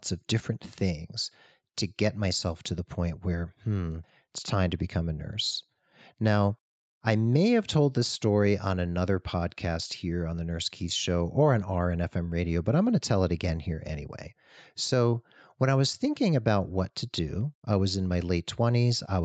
of different things to get myself to the point where, hmm, it's time to become a nurse. Now, I may have told this story on another podcast here on the Nurse Keith Show or on RNFM radio, but I'm going to tell it again here anyway. So, when I was thinking about what to do, I was in my late 20s. I